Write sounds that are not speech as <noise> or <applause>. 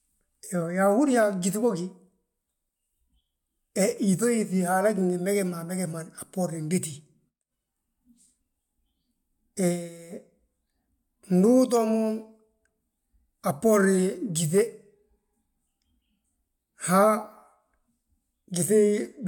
Iyoo, uhúri yaa gyíŧi bógi, he yíŧoo yíŧi Haala gí ngi mmeges ma amegesmani a bboorin gdéti. Hee, ndu utoo mo a bboorin gyíŧe, <unintelligible> gyíŧe